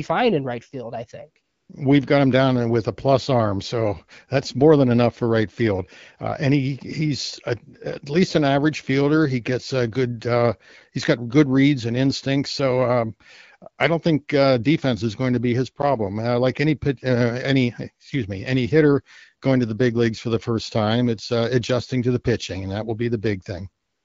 fine in right field, I think. We've got him down with a plus arm, so that's more than enough for right field. Uh, and he he's a, at least an average fielder. He gets a good uh, he's got good reads and instincts. So um, I don't think uh, defense is going to be his problem. Uh, like any pit, uh, any excuse me any hitter going to the big leagues for the first time, it's uh, adjusting to the pitching, and that will be the big thing.